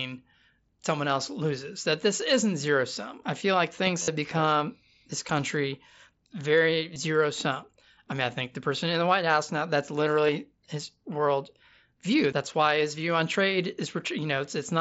mean someone else loses. That this isn't zero sum. I feel like things have become this country very zero sum. I mean, I think the person in the White House now that's literally his world view. That's why his view on trade is, you know, it's, it's